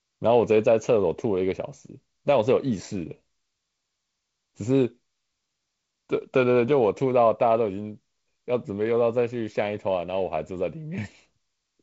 然后我直接在厕所吐了一个小时，但我是有意识的，只是对对对对，就我吐到大家都已经要准备又到再去下一团，然后我还坐在里面，